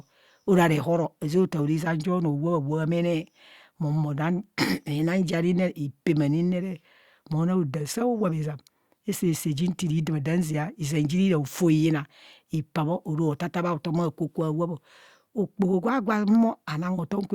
ora re họ rọ, ho ze ota oro ora izam jo onọọ owap a wap mene mo humo enang ji ani re ipema nim re re mo nang odam sao wap izam asạạ ji nti re damadam nzia izen ji ira hofo hiyina ipabho oro katapaa hotom aakwo kwa wap ọ. Okpoho gwa gwo ahuma kwe